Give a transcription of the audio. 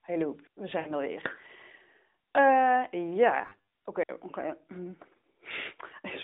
loopt, we zijn er weer. Eh, ja, oké. Okay, mm.